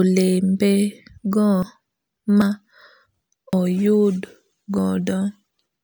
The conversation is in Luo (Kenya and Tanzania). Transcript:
olembe go oyud godo